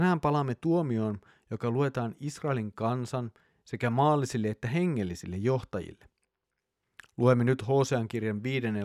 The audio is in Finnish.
Tänään palaamme tuomioon, joka luetaan Israelin kansan sekä maallisille että hengellisille johtajille. Luemme nyt Hosean kirjan viidennen